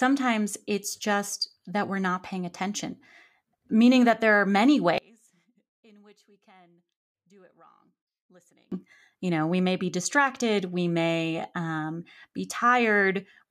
sometimes it's just that we're not paying attention, meaning that there are many ways in which we can do it wrong listening. You know, we may be distracted, we may um, be tired,